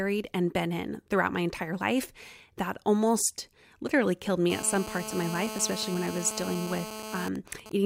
carried and been in throughout my entire life that almost literally killed me at some parts of my life, especially when I was dealing with um, eating